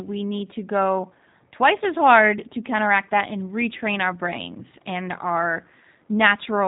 we need to go twice as hard to counteract that and retrain our brains and our natural